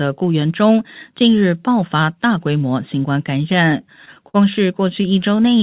的雇员中，近日爆发大规模新冠感染。光是过去一周内